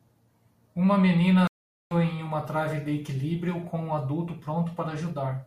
Uma menina em uma trave de equilíbrio com um adulto pronto para ajudar